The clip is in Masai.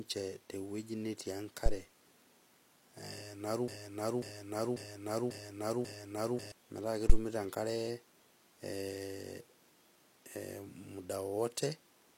ninche teweji netii enkare eeh Naruto metaa ketumito enkare muda wowote